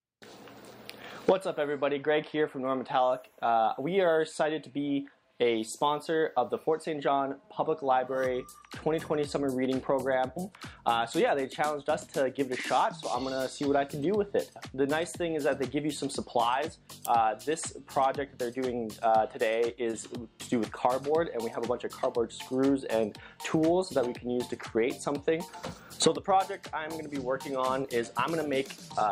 What's up everybody, Greg here from Northern Metallic. Uh, we are excited to be a sponsor of the Fort St. John Public Library 2020 Summer Reading Program. Uh, so yeah, they challenged us to give it a shot, so I'm gonna see what I can do with it. The nice thing is that they give you some supplies. Uh, this project that they're doing uh, today is to do with cardboard, and we have a bunch of cardboard screws and tools that we can use to create something. So the project I'm gonna be working on is I'm gonna make